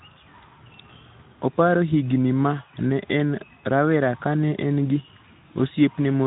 Oparo higini ma ne en rawera kane en gi osiepne